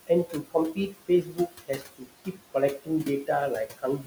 and to compete Facebook has to keep collecting data like hungry